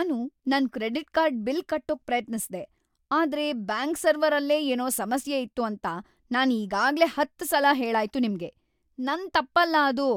ನಾನು ನನ್ credit card bill ಕಟ್ಟೋಕ್ ಪ್ರಯತ್ನಿಸ್ದೆ, ಆದ್ರೆ ಬ್ಯಾಂಕ್ ಸರ್ವರಲ್ಲೇ ಏನೋ ಸಮಸ್ಯೆ ಇತ್ತು ಅಂತ ನಾನ್ ಈಗಾಗ್ಲೇ ಹತ್ತ್‌ ಸಲ ಹೇಳಾಯ್ತು ನಿಮ್ಗೆ. ನನ್ ತಪ್ಪಲ್ಲ ಅದು!